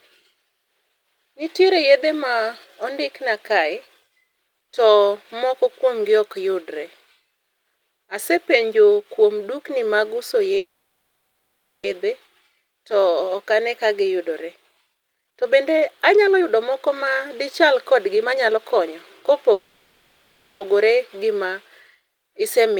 nitiere yedhe ma ondikna kae to moko kuom gi ok yudre . Asepenjo kuom dukni mag uso yedhe to ok ane ka giyudore. To bende anyalo yudo moko ma dichal kodgi manyalo konyo kopogore gi misemiya